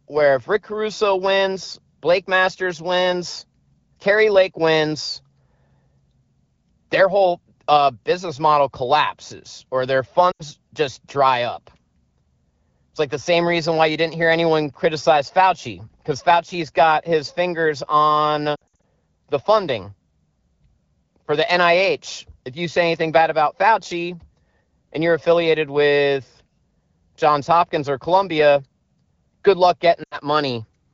where if Rick Caruso wins, Blake Masters wins, Kari Lake wins, their whole uh, business model collapses or their funds just dry up. It's like the same reason why you didn't hear anyone criticize Fauci, because Fauci's got his fingers on the funding for the NIH. If you say anything bad about Fauci and you're affiliated with Johns Hopkins or Columbia, good luck getting money